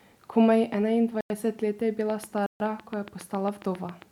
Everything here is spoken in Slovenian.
Komaj enaindvajset let je bila stara, ko je postala vdova.